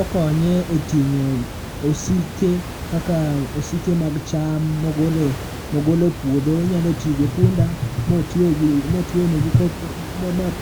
konye e tingo osike, kaka osike magi cha, ma ogolo e puodho. Onyalo ti gi punda ma otwe ma otwe ne gi ma